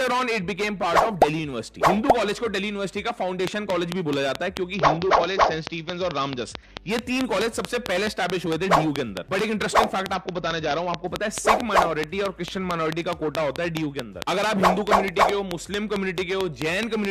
on it became part of Delhi university Hindu college को Delhi university का foundation college भी बोला जाता है क्योंकि हिंदू कॉलेज सेंट स्टीफन और रामजस ये तीन कॉलेज सबसे पहले स्टैब्लिश हुए थे डीयू के अंदर बट एक इंटरेस्टिंग फैक्ट आपको बताने जा रहा हूं आपको पता है सिख माइनॉरिटी और क्रिश्चियन माइनॉरिटी का कोटा होता है डीयू के अंदर अगर आप हिंदू कम्युनिटी के हो मुस्लिम कम्युनिटी के हो जैन कम्युनिटी